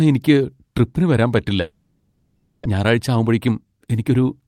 എനിക്ക് ട്രിപ്പിന് വരാൻ പറ്റില്ല. ഞായറാഴ്ച ആവുമ്പഴേക്കും എനിക്ക് ഒരു